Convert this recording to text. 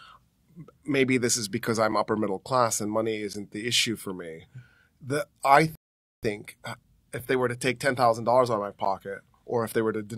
maybe this is because I'm upper middle class and money isn't the issue for me. The I think if they were to take ten thousand dollars out of my pocket, or if they were to